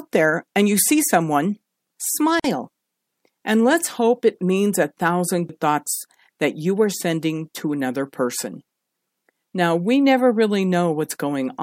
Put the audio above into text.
there and you see someone, smile. And let's hope it means a thousand thoughts that you are sending to another person. Now, we never really know what's going